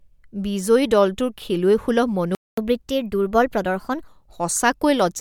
বিজয়ী দলটোৰ খেলুৱৈসুলভ মনোবৃত্তিৰ দুৰ্বল প্ৰদৰ্শন সঁচাকৈ